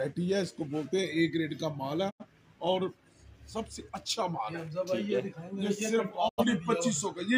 variety है इसको बोलते हैं ए ग्रेड का माल है और सबसे अच्छा माल है ये, सिर्फ ओनली पच्चीस सौ का ये